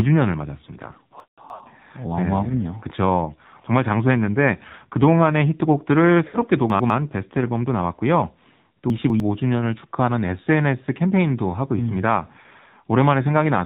25주년을 맞았습니다. 왕왕군요. 네, 그렇죠. 정말 장수했는데 그동안의 히트곡들을 새롭게 녹음한 베스트 앨범도 나왔고요. 또 25주년을 축하하는 SNS 캠페인도 하고 음. 있습니다. 음. 오랜만에 생각이